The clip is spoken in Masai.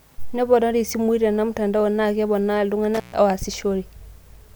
Neponari isimui tenamtandoa naa keponaa iltung'anak oasishore.